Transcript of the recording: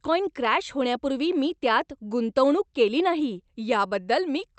bitcoin crash होण्यापूर्वी मी त्यात गुंतवणूक केली नाही याबद्दल मी